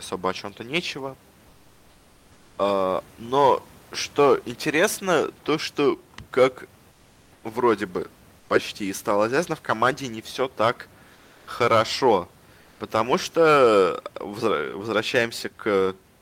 особо о чем-то нечего. А, но что интересно, то что как вроде бы почти стало известно, в команде не все так хорошо. Потому что возвращаемся к